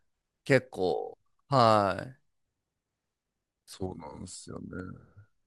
結構、はい。そうなんですよね。